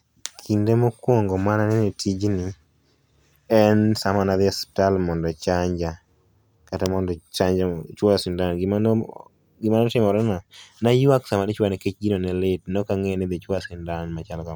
Kinde mokuongo mane anene e tijni en sama nadhi e suptal mondo ochanja kata mondo ochanj mondo ochuoya sindan. Gima no o gima notimore na ne aywak sama ne ichuoya nikech gino ne lit, ne ok ang'eyo ni idhi chuoya sindan machalo